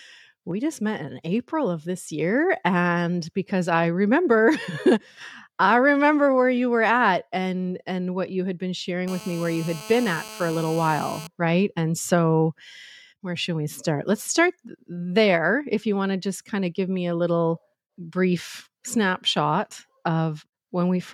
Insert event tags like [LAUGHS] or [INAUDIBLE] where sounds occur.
We just met in April of this year. And because I remember, [LAUGHS] I remember where you were at and and what you had been sharing with me, where you had been at for a little while, right? And so where should we start? Let's start there. If you want to just kind of give me a little brief snapshot of when we